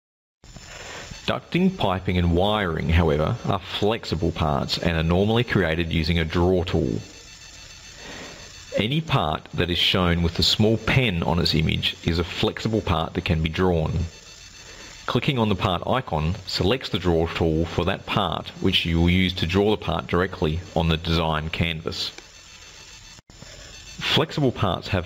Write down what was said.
Ducting, piping and wiring, however, are flexible parts and are normally created using a draw tool. Any part that is shown with a small pen on its image is a flexible part that can be drawn. Clicking on the part icon selects the draw tool for that part which you will use to draw the part directly on the design canvas. Flexible parts have